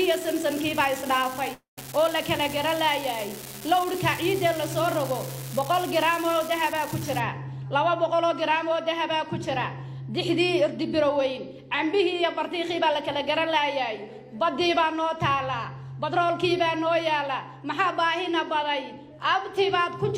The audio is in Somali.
iyo samsamkii isdhaafay oo la kala gara laayahay lowdhka ciiddee lasoo rogo boqol giraam oo dahabaa ku jira laba boqoloo giraam oo dahabaa ku jira dixdii irdibiro weyn cambihii iyo bartiikhii baa la kala gara laayahay baddii baa noo taalaa badroolkii baa noo yaalla maxaa baahina baday abti baad ku